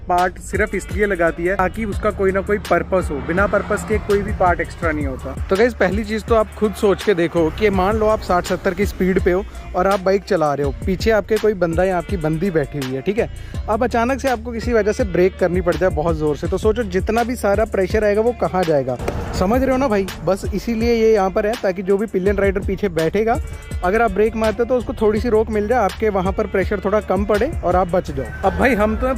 part सिर्फ इसलिए लगाती है ताकि उसका कोई ना कोई पर्पस हो बिना पर्पस के कोई भी पार्ट एक्स्ट्रा नहीं होता तो गई पहली चीज तो आप खुद सोच के देखो कि मान लो आप साठ सत्तर की स्पीड पे हो और आप बाइक चला रहे हो पीछे आपके कोई बंदा या आपकी बंदी बैठी हुई है ठीक है अब अचानक से आपको किसी वजह से ब्रेक करनी पड़ जाए बहुत जोर से तो सोचो जितना भी सारा प्रेशर आएगा वो कहाँ जाएगा समझ रहे हो ना भाई बस इसीलिए ये यहाँ पर है ताकि जो भी पिलियन राइडर पीछे बैठेगा अगर आप ब्रेक मारते तो उसको थोड़ी सी रोक मिल जाए आपके वहाँ पर प्रेशर थोड़ा कम पड़े और आप बच जाओ अब भाई हम तो हैं